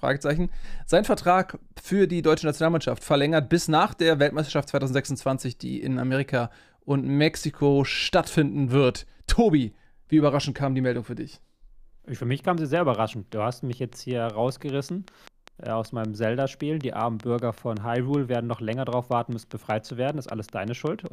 Fragezeichen, seinen Vertrag für die deutsche Nationalmannschaft verlängert bis nach der Weltmeisterschaft 2026, die in Amerika und Mexiko stattfinden wird. Tobi, wie überraschend kam die Meldung für dich? Für mich kam sie sehr überraschend. Du hast mich jetzt hier rausgerissen. Äh, aus meinem Zelda-Spiel. Die armen Bürger von Hyrule werden noch länger darauf warten müssen, befreit zu werden. Das ist alles deine Schuld